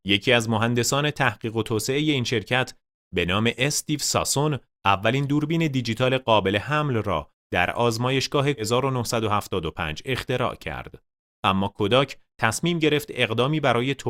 یکی از مهندسان تحقیق و توسعه این شرکت به نام استیو ساسون اولین دوربین دیجیتال قابل حمل را در آزمایشگاه 1975 اختراع کرد اما کوداک تصمیم گرفت اقدامی برای